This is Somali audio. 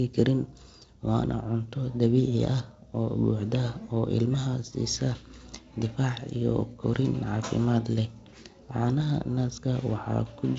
karin, waana cunto dabiici ah oo buuxda oo ilmaha siisa difaac iyo korriin caafimaad leh. Caanaha naaska waxaa ku